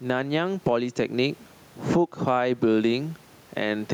Nanyang Polytechnic Fook Hai Building and